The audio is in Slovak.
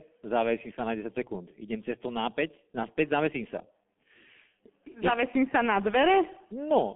závesím sa na 10 sekúnd. Idem cestou na 5, naspäť, závesím sa. Zavesím sa na dvere? No,